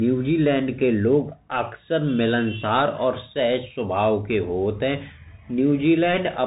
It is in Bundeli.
न्यूज़ीलैंड के लोग अकसर मिलनसार और सहज स्वभाव के होते हैं। न्यूज़ीलैंड